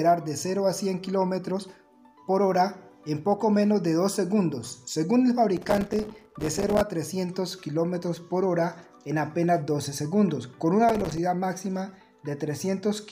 de 0 a 100 km por hora en poco menos de 2 segundos, según el fabricante de 0 a 300 km por hora en apenas 12 segundos, con una velocidad máxima de 300